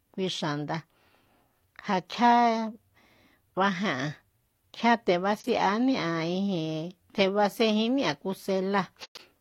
kui xanda ja kjia b'ajen'an kjia tebasi'aní'an ijin tebasejiní'an kuseláa